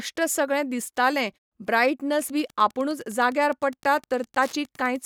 सगळें दिसतालें ब्रायट्नस बी आपूणुच जाग्यार पडटा तर ताची कांयच